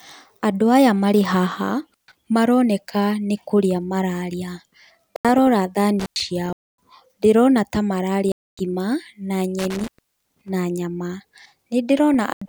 Andũ aya marĩ haha nĩ maroneka nĩ kũrĩa mararĩa, ndarora thani ciao ndĩrona ta mararĩa ngima na na nyama, nĩndĩrona andũ